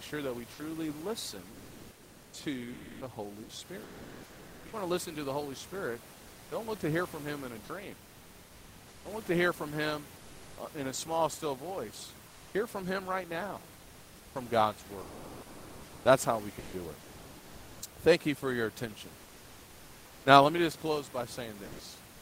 sure that we truly listen to the Holy Spirit. You want to listen to the Holy Spirit. Don't look to hear from Him in a dream. Don't look to hear from Him uh, in a small, still voice. Hear from Him right now from God's Word. That's how we can do it. Thank you for your attention. Now, let me just close by saying this.